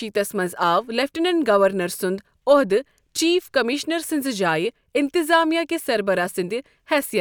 شیٖتس منٛز آو لیٚفٹیٚنٛیٚنٹ گَورنر سُنٛد عۄہدٕ چیٖف کٔمِشنر سٕنٛزِ جایہِ اِنتِظامیہ کہِ سربراہ سٕنٛدِ حیثیتہٕ